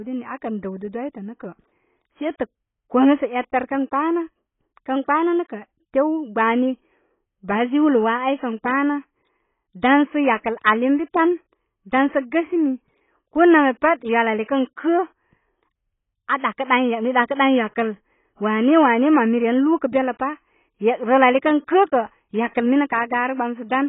dini in dəwdə dwidə nə' kə shetə kome sa eter kən kpanə kən kpanə kə tew gbani baa jiwlə waa ai kə kpanə. Dan sə yakə ali ən bi tan dan sə gəsəmi. Ko namya pat ywal ali kə kə'ə' aa ɗakə ɗan mi ɗakə ɗan yakəl wane mən mi ren luu kə belə pa. Rəl ali kən kəə yakəl minə' kə' aa garə gbamsə' dan.